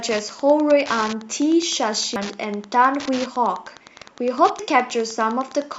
as Ho Rui An T Sasitharan and Tan Hwee Hock we hope capture some of the